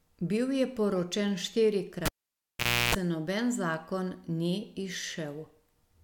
Bil je poročen štirikrat, se noben zakon ni izšel.